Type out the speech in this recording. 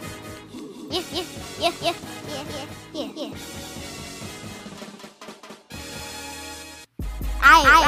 Yeah, yeah, yeah, yeah. I